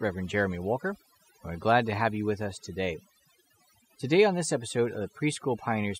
Reverend Jeremy Walker, and we're glad to have you with us today. Today, on this episode of the Preschool Pioneers